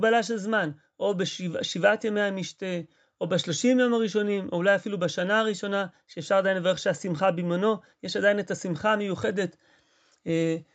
הגבלה של זמן, או בשבעת ימי המשתה, או בשלושים יום הראשונים, או אולי אפילו בשנה הראשונה, שאפשר עדיין לברך שהשמחה במנו, יש עדיין את השמחה המיוחדת, אה,